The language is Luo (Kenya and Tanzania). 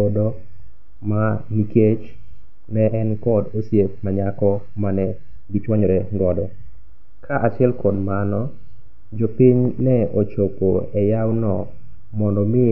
godo ,ma nikech ne en kod osiep manyako mane gichwanyore godo. ka achiel kod mano, jopiny ne ochopo e yawono mondo omi